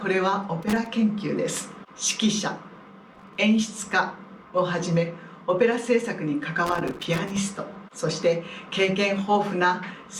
これはオペラ研究です指揮者演出家をはじめオペラ制作に関わるピアニストそして経験豊富な